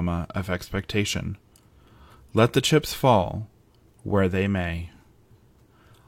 of expectation. Let the chips fall where they may.